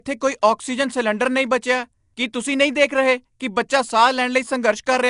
ਇੱਥੇ ਕੋਈ oxygen cylinder ਨਹੀਂ ਬਚਿਆ? ਕੀ ਤੁਸੀਂ ਨਹੀਂ ਦੇਖ ਰਹੇ ਕਿ ਬੱਚਾ ਸਾਹ ਲੈਣ ਲਈ ਸੰਘਰਸ਼ ਕਰ